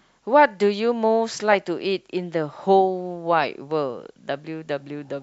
what do you most like to eat in the whole wide world W W W